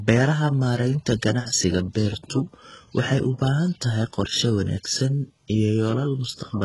Beeraha Maareynta ganacsiga beertu waxay u baahan tahay qorshe wanaagsan iyo yoolal mustaqbalka